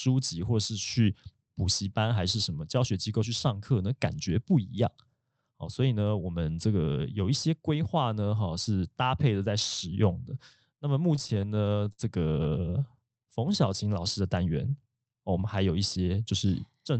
书籍，或是去补习班，还是什么教学机构去上课，呢，感觉不一样。哦，所以呢，我们这个有一些规划呢，哈，是搭配的在使用的。那么目前呢，这个。冯小琴老师的单元，我们还有一些就是正